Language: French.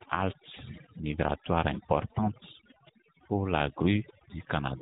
halte migratoire importante pour la Grue du Canada.